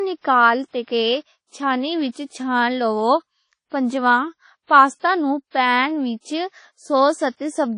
نکال کے چھانی وچ چھان لو۔ پنجواں، پاستا نوں پین وچ سوس اتے